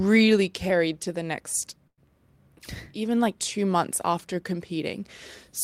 really carried to the next, even like two months after competing.